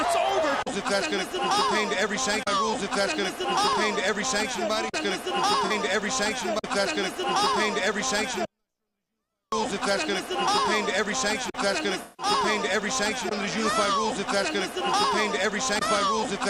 that's going to pertain to every sanction rules, if that's going to pertain to every sanction body, it's going to pertain to every sanction body, that's going to pertain to every sanction rules, if that's going to pertain to every sanction, that's going to pertain to every sanction, there's unified rules, if that's going to pertain to every sanctified rules, if